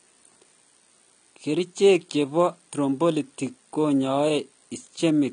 Kerichek chebo thrombolytic konyoe ischemic